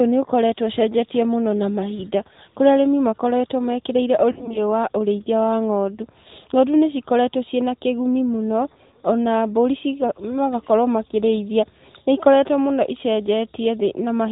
nĩ ũkoretwo ũcenjetie mũno na mahinda kũria arĩmĩ makoretwo mekĩrĩrie ũrĩmi ũyũ wa ũrĩithia wa ng'ondu. Ng'ondu nĩ cikoretwo ciĩ na kĩguni mũno o na mbũri magakorwo makĩrĩithia, nĩ ikoretwo mũno icenjetie thĩ na